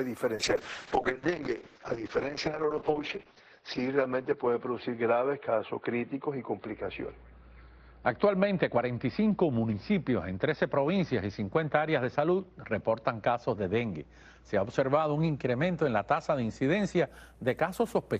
diferenciar. Porque el dengue a diferencia del oropouche, sí realmente puede producir graves casos críticos y complicaciones. Actualmente, 45 municipios en 13 provincias y 50 áreas de salud reportan casos de dengue. Se ha observado un incremento en la tasa de incidencia de casos